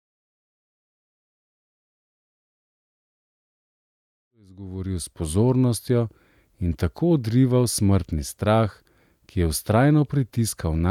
Na glas je deklamiral psalme, vsako besedo izgovoril s pozornostjo in tako odrival smrtni strah, ki je vztrajno pritiskal